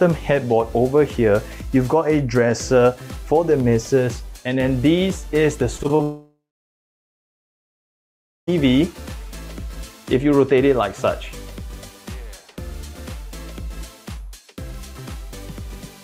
headboard over here. You've got a dresser for the missus and then this is the swivel TV if you rotate it like such.